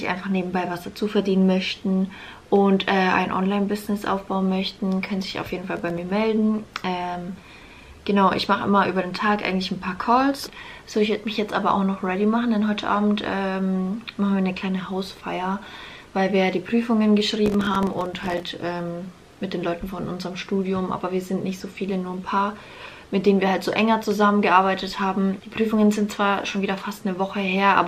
einfach nebenbei was dazu verdienen möchten und äh, ein Online-Business aufbauen möchten, können sich auf jeden Fall bei mir melden. Ähm, genau, ich mache immer über den Tag eigentlich ein paar Calls. So, ich werde mich jetzt aber auch noch ready machen, denn heute Abend ähm, machen wir eine kleine Hausfeier, weil wir die Prüfungen geschrieben haben und halt... Ähm, mit den Leuten von unserem Studium, aber wir sind nicht so viele, nur ein paar, mit denen wir halt so enger zusammengearbeitet haben. Die Prüfungen sind zwar schon wieder fast eine Woche her,